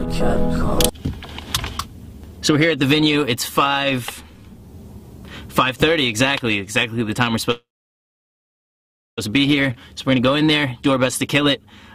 So we're here at the venue, it's 5... 5.30 exactly, exactly the time we're supposed to be here. So we're gonna go in there, do our best to kill it.